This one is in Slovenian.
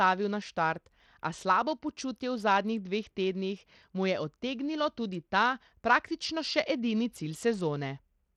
postavil na štart, a slabo počutje v zadnjih dveh tednih mu je odtegnilo tudi ta, praktično še edini cilj sezone.